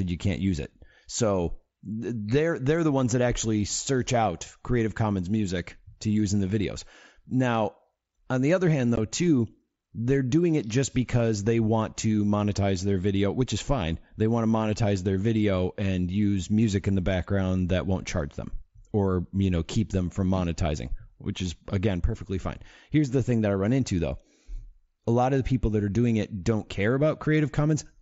You can't use it." So they're they're the ones that actually search out Creative Commons music to use in the videos. Now, on the other hand, though, too, they're doing it just because they want to monetize their video, which is fine. They want to monetize their video and use music in the background that won't charge them or you know keep them from monetizing, which is again perfectly fine. Here's the thing that I run into though. A lot of the people that are doing it don't care about Creative Commons.